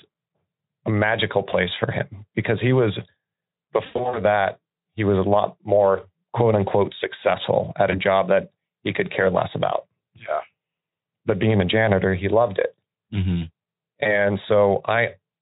a magical place for him because he was, before that, he was a lot more quote unquote successful at job that he could care less about. Yeah. But being a janitor, he loved it. Mm-hmm. And so I